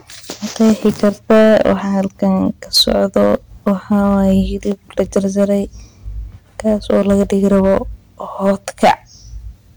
Maqexi kartaa waxa halkan kasocdo maxa waye hilib laga digi rabo otkac